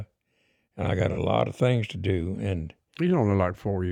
and I got lot of things to do, and he's only like four years